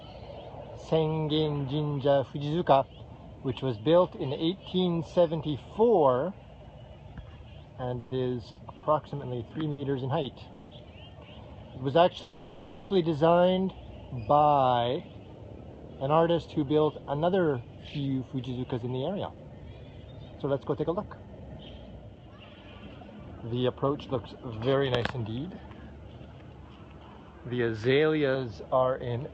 Sengen Jinja Fujizuka which was built in 1874 and is approximately 3 meters in height. It was actually designed by an artist who built another few Fujizukas in the area. So let's go take a look. The approach looks very nice indeed. The azaleas are in